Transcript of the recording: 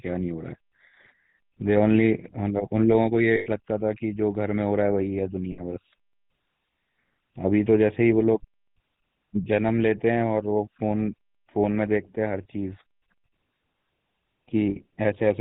क्या नहीं हो रहा है दे ओनली मतलब उन लोगों को ये लगता था कि जो घर में हो रहा है वही है दुनिया बस अभी तो जैसे ही वो लोग जन्म लेते हैं और वो फोन फोन में देखते हैं हर चीज कि ऐसे ऐसे